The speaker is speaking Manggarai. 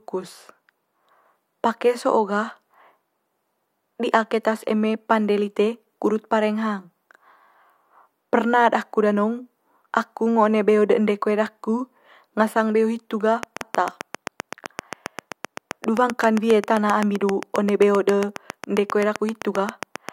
rukus. Pake so'o gah di'a keta's eme pande lite kudut pareng hang. Perna daku danong aku ngo one beo de ende koe daku ngasang beo hitu gah pata. Du wangka'n wie tana ami du one beo de ende koe daku hitu gah,